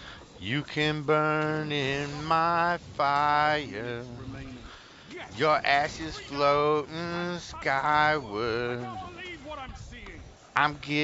You can burn in my fire. Your ashes floating skyward. I'm